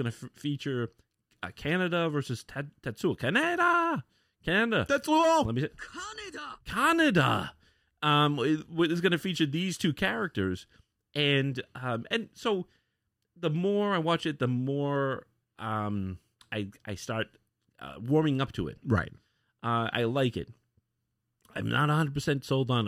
going to f- feature uh, Kaneda versus T- Tetsuo. Kaneda! Kaneda. Tetsuo! Let me say- Kaneda! Kaneda! Um, it, is going to feature these two characters. And, um, and so the more I watch it, the more um, I, I start uh, warming up to it. Right. Uh, I like it. I'm not 100% sold on